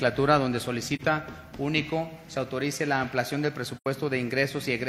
Nomenclatura, donde solicita único se autorice la ampliación del presupuesto de ingresos y